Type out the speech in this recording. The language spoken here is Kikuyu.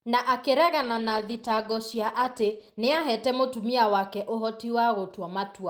na akĩregana na thitango cia atĩ nĩ aheete mũtumia wake ũhoti wa gũtua matua.